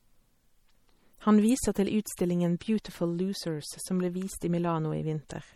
Han viser til utstillingen «Beautiful Loosers» som ble vist i Milano i vinter.